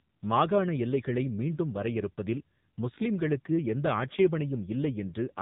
மாகாண எல்லைகளை மீண்டும் வரையறுப்பதில் முஸ்லிம்களுக்கு எந்த ஆட்சேபனையும் இல்லை என்று